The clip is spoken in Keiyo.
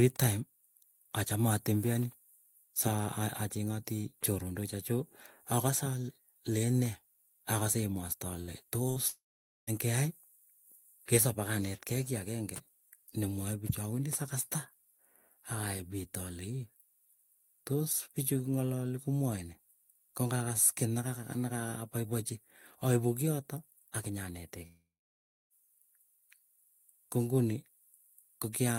time, achame atembeani. Saa acheng'ati chorono chechu, akose ale lenee akose emosto ale toos nengeai kosop akanetkei kiiy ageng'e nemwae pichi awendi sakasta akaepit alei, tos pichu ng'alali komwoe nee. Ko ngakas kiiy nekaka nekapoipachi aipu kiyoto akinyanetekei. ko nguni kokiaa